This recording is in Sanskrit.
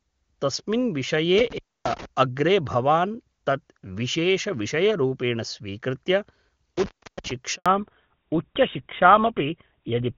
तस्मिन् विषये अग्रे भवान् तत् विशेषविषयरूपेण स्वीकृत्य उत्तमशिक्षाम् उच्चशिक्षामपि यदि